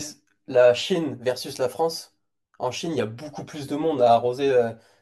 disent, la Chine versus la France, en Chine, il y a beaucoup plus de monde à arroser euh,